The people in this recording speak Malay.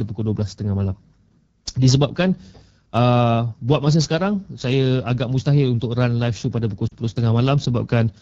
pukul 12.30 malam. Disebabkan uh, buat masa sekarang saya agak mustahil untuk run live show pada pukul 10.30 malam sebabkan